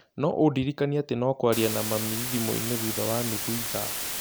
No ũndirikanie atĩ no kwaria na mami thimũ-inĩ thutha wa nuthu ithaa.